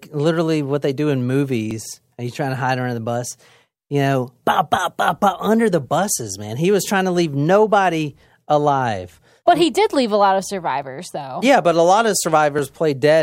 literally what they do in movies. Are you trying to hide under the bus? You know, bop, bop, bop, bop, under the buses, man. He was trying to leave nobody alive. But he did leave a lot of survivors, though. Yeah, but a lot of survivors play dead